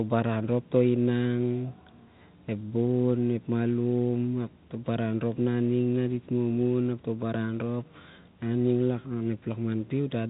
baran rhop ep bon, ep inang, toh malum, ap toh baran rhop nah a ning on ep lakman piu, dat